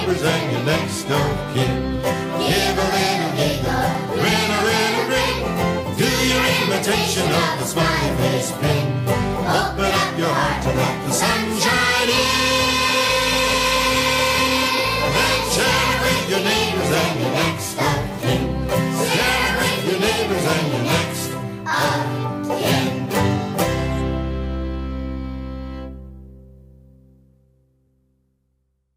and your next door kin. Give a little giggle, grin a little grin. Do your imitation of the smiley face pin. Open up your heart and let the sunshine